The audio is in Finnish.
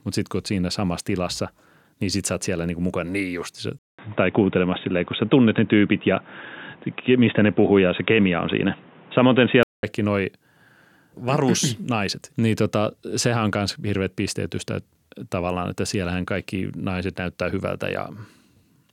Mutta sitten kun oot siinä samassa tilassa, niin sit sä oot siellä niinku mukaan niin just, tai kuuntelemassa silleen, kun sä tunnet ne tyypit ja mistä ne puhuu ja se kemia on siinä. Samoin siellä kaikki noi varusnaiset, niin tota, sehän on myös hirveät pisteytystä että tavallaan, että siellähän kaikki naiset näyttää hyvältä ja,